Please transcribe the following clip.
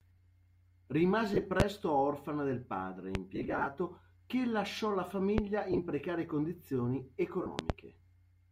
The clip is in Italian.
Rimase presto orfana del padre, impiegato, che lasciò la famiglia in precarie condizioni economiche.